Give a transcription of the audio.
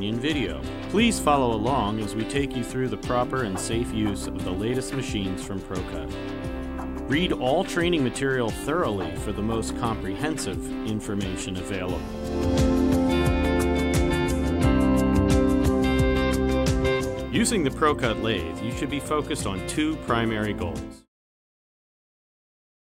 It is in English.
video. Please follow along as we take you through the proper and safe use of the latest machines from ProCut. Read all training material thoroughly for the most comprehensive information available. Using the ProCut lathe, you should be focused on two primary goals. First, limiting the lateral